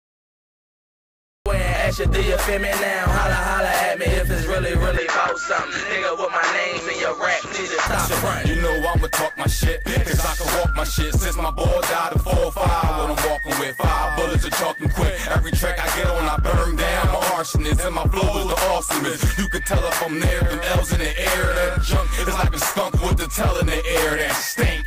way and ask you, do you feel me now? Holla, holla at me if it's really, really about something. Nigga, with my name in your rap, need to stop front. You know I'ma talk my shit, cause I can walk my shit. Since my boy died at 4 or 5, what I'm walking with. Five bullets of chocolate ghetto and I burn down. My harshness and my flow is the awesomest. You could tell if I'm there, them L's in the air. That junk is like a skunk with the tell in the air. That stink,